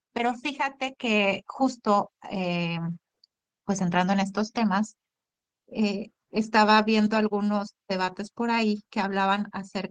Pero fíjate que justo, eh, pues entrando en estos temas, eh, estaba viendo algunos debates por ahí que hablaban acerca